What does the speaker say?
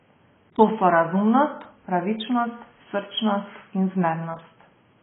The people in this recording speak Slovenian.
To so razumnost, pravičnost, srčnost in zmernost.